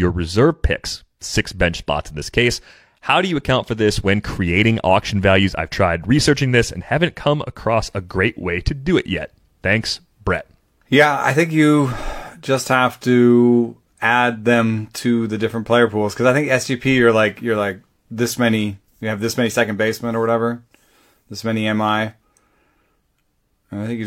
your reserve picks, six bench spots in this case. How do you account for this when creating auction values? I've tried researching this and haven't come across a great way to do it yet. Thanks, Brett. Yeah, I think you just have to add them to the different player pools because I think SGP you're like you're like this many you have this many second basemen or whatever, this many MI. And I think you